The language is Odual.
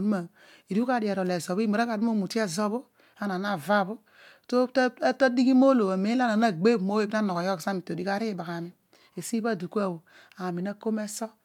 onuma iru gha dio erol ezo bho adioaghul naabaal